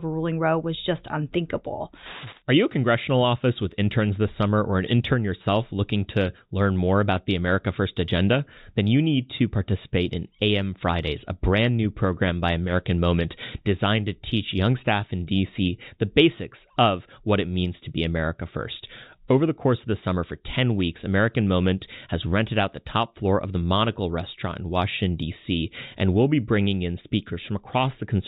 overruling Roe was just unthinkable. Are you a congressional office with interns this summer or an intern yourself looking to learn more about the America First agenda? Then you need to participate in AM Fridays, a brand new program by American Moment designed to teach young staff in DC the basics of what it means to be America First. Over the course of the summer, for 10 weeks, American Moment has rented out the top floor of the Monocle restaurant in Washington, D.C., and will be bringing in speakers from across the